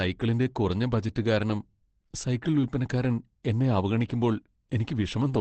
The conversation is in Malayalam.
സൈക്കിളിന്റെ കുറഞ്ഞ ബജറ്റ് കാരണം സൈക്കിൾ വിൽപ്പനക്കാരൻ എന്നെ അവഗണിക്കുമ്പോൾ എനിക്ക് വിഷമം